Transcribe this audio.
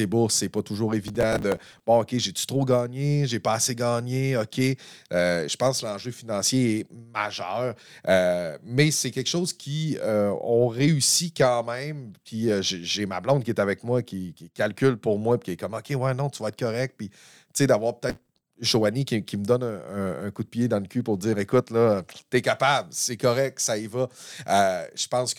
et bourses, c'est pas toujours évident de bon, OK, j'ai-tu trop gagné, j'ai pas assez gagné, OK. Euh, je pense que l'enjeu financier est majeur, mais c'est quelque chose qui on réussit quand même. Puis j'ai ma blonde qui est avec moi, qui, qui calcule pour moi, puis qui est comme OK, ouais, non, tu vas être correct. Puis, tu sais, d'avoir peut-être Joanie qui, me donne un, coup de pied dans le cul pour dire écoute, là, t'es capable, c'est correct, ça y va. Euh, je pense que